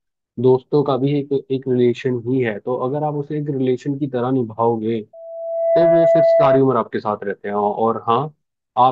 दोस्तों का भी एक एक रिलेशन ही है तो अगर आप उसे एक रिलेशन की तरह निभाओगे तो वो फिर सारी उम्र आपके साथ रहते हैं और हाँ आप